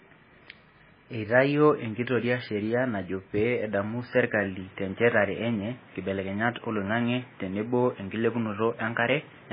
Eitayio enkitoria sheria najo pee edamu serkali tenchetare enye nkibelekenyat oloingange tenebo enkilepunoto enkare